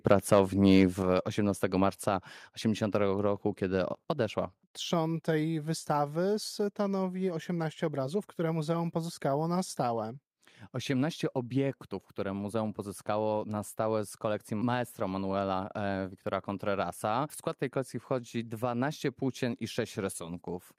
pracowni w 18 marca 80 roku, kiedy odeszła. Trzon tej wystawy stanowi 18 obrazów, które muzeum pozyskało na stałe. 18 obiektów, które muzeum pozyskało na stałe z kolekcji maestro Manuela e, Wiktora Contrerasa. W skład tej kolekcji wchodzi 12 płócien i 6 rysunków.